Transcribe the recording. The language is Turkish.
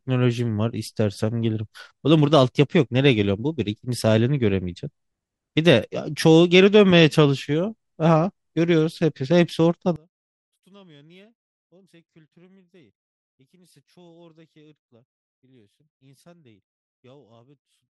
teknolojim var. İstersem gelirim. Oğlum burada altyapı yok. Nereye geliyorum? Bu bir. İkincisi aileni göremeyeceğim. Bir de ya çoğu geri dönmeye çalışıyor. Aha görüyoruz hepsi, hepsi ortada. Tutunamıyor. Niye? Oğlum senin kültürün mü değil. İkincisi çoğu oradaki ırklar biliyorsun insan değil. Yahu abi su-